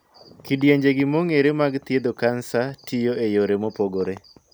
Kidienjegi mong'ere mag thiedho kansa tiyo e yore mopogore.